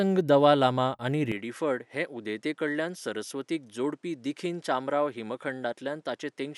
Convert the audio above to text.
दवा लामा आनी रिडीफर्ड हे उदेंतेकडल्यान सरस्वतीक जोडपी दखिनी चामराव हिमखंडांतल्यान ताचे तेंगशेर